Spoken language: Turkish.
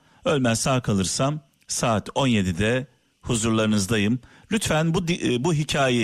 ölmez sağ kalırsam saat 17'de huzurlarınızdayım. Lütfen bu e, bu hikayeyi